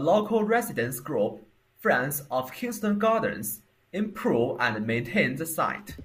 local residents' group, Friends of Kingston Gardens, improve and maintain the site.